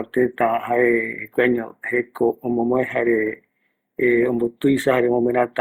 jare